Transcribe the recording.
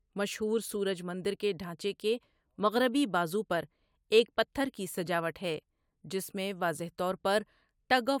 مشہور سورج مندر کے ڈھانچے کے مغربی بازو پر ایک پتھر کی سجاوٹ ہے جس میں واضح طور پر ٹگ آف